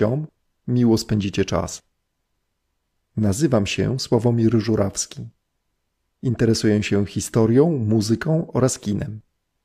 miło spędzicie czas. Nazywam się Sławomir Żurawski. Interesuję się historią, muzyką oraz kinem.